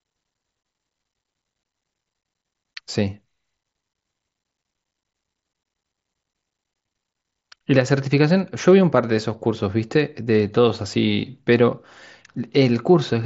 Sí, Y la certificación, yo vi un par de esos cursos, ¿viste? De todos así, pero el curso es